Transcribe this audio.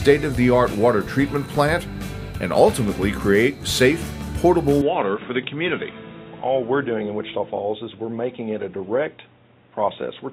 state of the art water treatment plant and ultimately create safe, potable water for the community? All we're doing in Wichita Falls is we're making it a direct process. We're